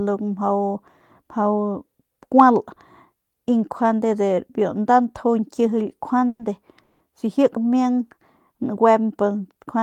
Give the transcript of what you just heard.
mjau kual y njuande de biu nda nju ñkijily njuande si ji kamiang nguemp